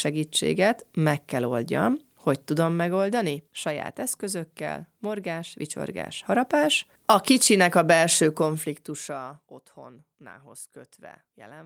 segítséget, meg kell oldjam, hogy tudom megoldani? Saját eszközökkel, morgás, vicsorgás, harapás. A kicsinek a belső konfliktusa otthonnához kötve jelen